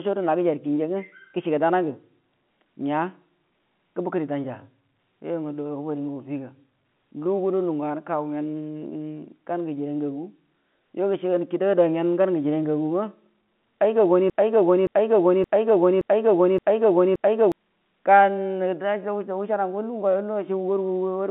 ndashado na gəjairə kirja nga gəshugə dana ngə nya gəbəkəri danja yoyu ngə do hugori ngə ufigə ndugudo lungu an kagu ngen gan gə jire ngagu yo gəshe gah kida ada ngen gan gə jire ngagagu nga ai gau gani gan wushanga ngo lugu ngango ashe waru waru